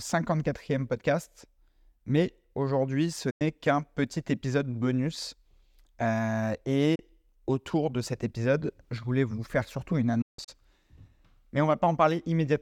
54e podcast, mais aujourd'hui ce n'est qu'un petit épisode bonus. Euh, et autour de cet épisode, je voulais vous faire surtout une annonce, mais on ne va pas en parler immédiatement.